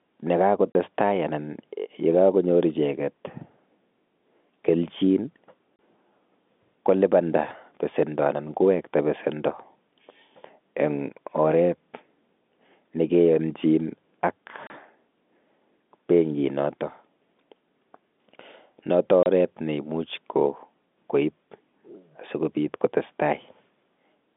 nekakotestai anan yekakonyor icheket kelchin kolipanda pesendo anan kowekta pesendo eng oret nekeyonchin ak penkinoto. Noto oret neimuch koip asikopit kotestai